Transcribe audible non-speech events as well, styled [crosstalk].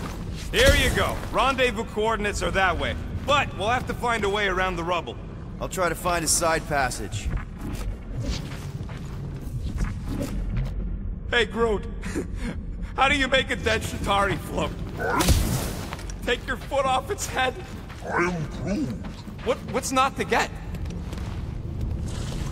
Here you go. Rendezvous coordinates are that way. But we'll have to find a way around the rubble. I'll try to find a side passage. Hey, Groot. [laughs] How do you make a dead Chitauri float? Take your foot off its head? I am Groot. What, what's not to get?